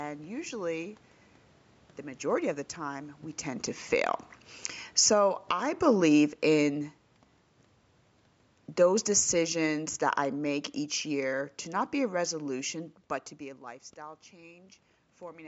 And usually, the majority of the time, we tend to fail. So I believe in those decisions that I make each year to not be a resolution, but to be a lifestyle change, forming